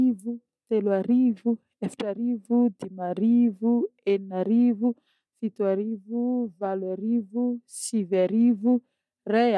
teloarivo, efatrarivo, dimarivo, eninarivo, fito arivo, valo arivo, sivy arivo, ray